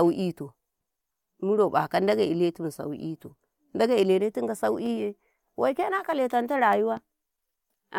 saukitoh murobaka Ndage iletum saukito Ndagei ilenetum ka saukiye waike na kala tanta rayuwa